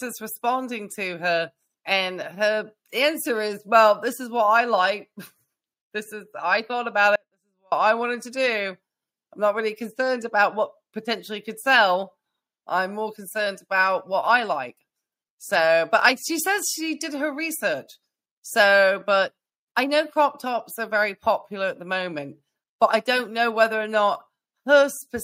is responding to her, and her answer is, "Well, this is what I like. this is I thought about I wanted to do. I'm not really concerned about what potentially could sell. I'm more concerned about what I like." So, but I, she says she did her research. So, but I know crop tops are very popular at the moment, but I don't know whether or not her